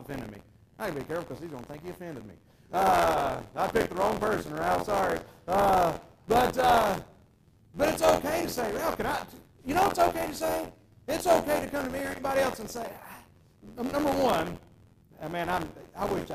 offended me, I got to be careful because he's going to think he offended me. Uh, I picked the wrong person, Ralph. Sorry, uh, but uh, but it's okay to say, Ralph, can I? You know, it's okay to say. It's okay to come to me or anybody else and say, ah. number one man, I'm, I wish I